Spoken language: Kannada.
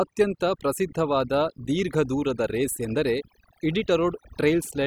ಅತ್ಯಂತ ಪ್ರಸಿದ್ಧವಾದ ದೀರ್ಘ ದೂರದ ರೇಸ್ ಎಂದರೆ ಇಡಿಟರೊಡ್ ಟ್ರೈಲ್ ಸ್ಲೆಡ್